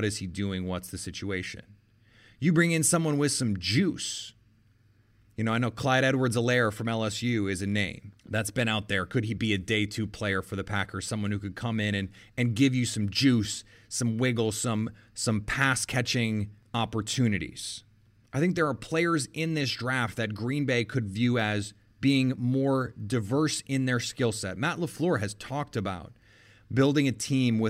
is he doing, what's the situation. You bring in someone with some juice. You know, I know Clyde Edwards-Helaire from LSU is a name that's been out there. Could he be a day two player for the Packers? Someone who could come in and, and give you some juice, some wiggle, some some pass catching opportunities. I think there are players in this draft that Green Bay could view as being more diverse in their skill set. Matt LaFleur has talked about building a team with